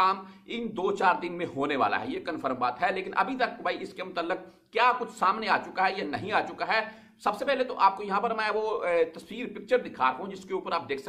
काम इन दो चार दिन में होने वाला है ये कन्फर्म बात है लेकिन अभी तक भाई इसके मतलब क्या कुछ सामने आ चुका है या नहीं आ चुका है सबसे पहले तो आपको यहाँ पर मैं वो तस्वीर पिक्चर दिखा रहा हूँ जिसके ऊपर आप देख